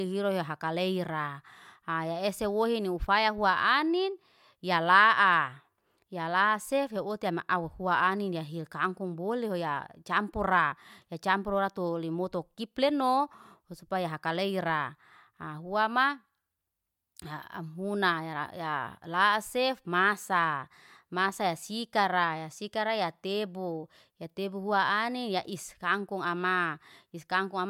hiro ya hakaleira, hai ese wohin ni ufaya hua anin, ya la'a. Ya la sef, ya otia ma aufua anin ya hir kangkung bole hwoya. Campura, ya campura tu limoto kipleno. Supaya hakaleiraa. Huama am huna ya sef masa. Masa sikara, sikara ya tebu. Ya tebu hua anin, yais kangkunga ama. Is kangkunga